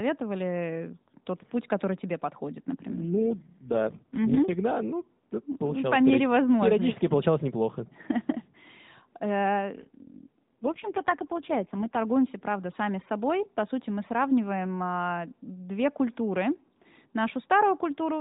насоветовали, тот путь, который тебе подходит, например. Ну, да. Угу. Не всегда, ну, ну, получалось. По мере возможности. Периодически получалось неплохо. Э, в общем-то, так и получается. Мы торгуемся, правда, сами с собой. По сути, мы сравниваем а, две культуры. Нашу старую культуру